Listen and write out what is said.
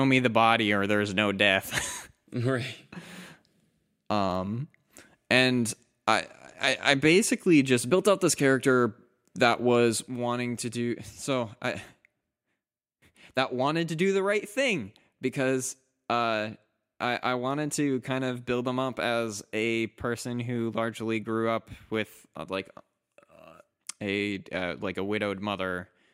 me the body or there's no death. right. Um, and I, I, I basically just built out this character that was wanting to do so I that wanted to do the right thing because uh I, I wanted to kind of build him up as a person who largely grew up with uh, like uh, a uh, like a widowed mother